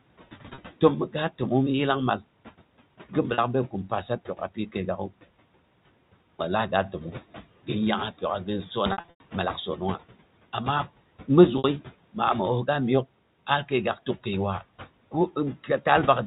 tək gi təmong a mi yillangmal, gi bi laak bəi kum pasa. Pyok a pyi kəigaak'u wallahi ga təmong, gin yangngas pyok'a, gin soona, mallak soonongnga. Amma mi zak'ai mi a mi osga miok, ana kəigaak tukkəigwa, taal bak